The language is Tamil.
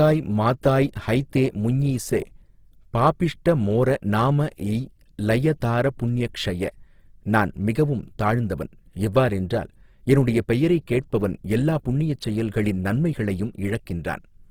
மாதாய் ஹைதே முஞிஸே பாபிஷ்ட மோர நாம எய் லய தார புண்ய க்ஷய நான் மிகவும் தாழ்ந்தவன் எவ்வாறென்றால் என்னுடைய பெயரைக் கேட்பவன் எல்லா புண்ணியச் செயல்களின் நன்மைகளையும் இழக்கின்றான்.